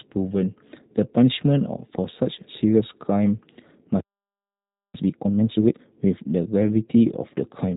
proven the punishment of for such serious crimes must be commensurate with the gravity of the crime